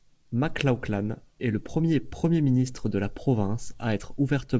MacLauchlan est le premier Premier Ministre de la province à être ouvertement